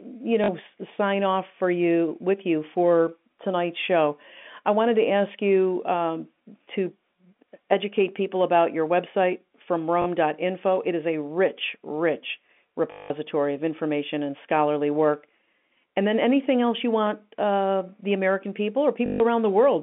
you know, s- sign off for you with you for tonight's show, I wanted to ask you um, to educate people about your website fromrome.info. It is a rich, rich repository of information and scholarly work. And then anything else you want uh, the American people or people around the world,